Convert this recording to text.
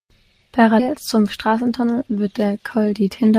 Parallel zum Straßentunnel wird der "Colle di Tenda"